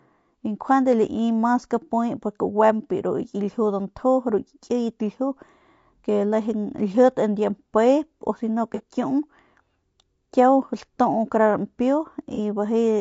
y njuande lai mas kampuy pa kaguemp ru ki ljiu danju ru ki kiyet ljiu laljit en biu ñkie mpe u si me kakiu kiau latu kara rampiu y bijiy